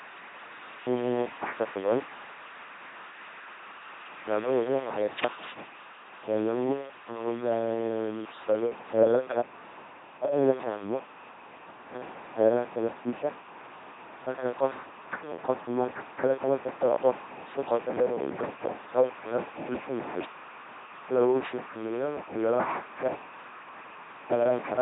ugu waxtarka badan:Tallaabada ugu horreysa ee lagu hoggaansado xeerarka waa in la fahmo xeerarka laftiisa. Mar kasta oo qofku si qoto dheer u garto sababta xeerku u dhisan yahay, sida uu u shaqeeyo, iyo waxa ka dhalan kara.